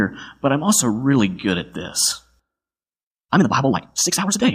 but I'm also really good at this. I'm in the Bible like six hours a day.